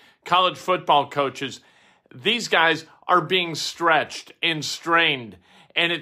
college football coaches. These guys are being stretched and strained and it's